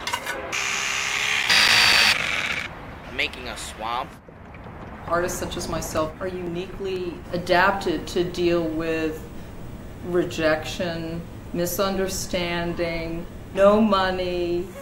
Making a swamp artists such as myself are uniquely adapted to deal with rejection, misunderstanding, no money.